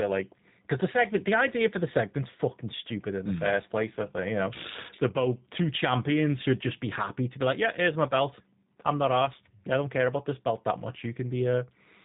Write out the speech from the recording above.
to like because the segment, the idea for the segment's fucking stupid in the mm. first place. That they, you know, the both two champions should just be happy to be like, yeah, here's my belt. I'm not asked. I don't care about this belt that much. You can be a, uh,